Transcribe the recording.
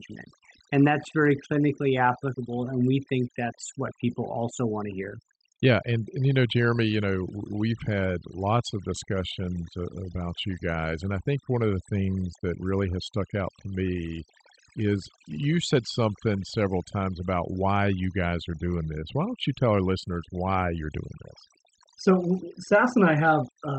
management. And that's very clinically applicable. And we think that's what people also want to hear. Yeah, and and you know, Jeremy, you know, we've had lots of discussions about you guys, and I think one of the things that really has stuck out to me is you said something several times about why you guys are doing this. Why don't you tell our listeners why you're doing this? So Sass and I have uh,